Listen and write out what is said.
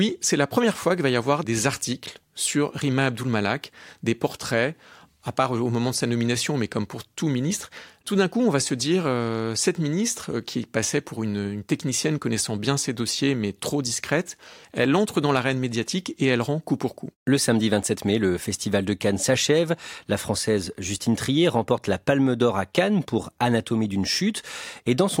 Oui, c'est la première fois qu'il va y avoir des articles sur Rima Abdul Malak, des portraits à part euh, au moment de sa nomination, mais comme pour tout ministre, tout d'un coup, on va se dire, euh, cette ministre, euh, qui passait pour une, technicienne connaissant bien ses dossiers, mais trop discrète, elle entre dans l'arène médiatique et elle rend coup pour coup. Le samedi 27 mai, le Festival de Cannes s'achève. La Française Justine Trier remporte la Palme d'Or à Cannes pour Anatomie d'une chute. Et dans son